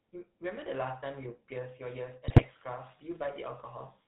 you remember the last time you pierce your ears at X Craft did you buy the alcohol